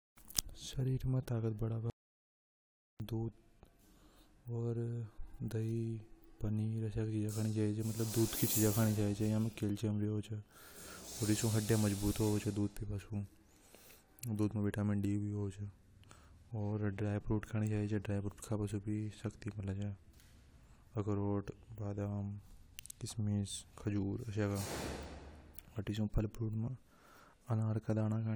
शरीरमें ताक़त बढ़ावा दूध और दही पनीर आशय की चीजा खानी चाहिए छे यम कैल्शियम रेवे च। ओर इसे हृदय मजबूत होवे छ सुबह पीना सु दूध की चीज खानी चाहिए दूध में विटामिन डी भी होवे छ और ड्राई फ्रूट खाने चाहिए ड्राय फ्रूट खाने से भी सकती मिले च अखरोट बादाम किशमिश आशया का अनार का दाना खानी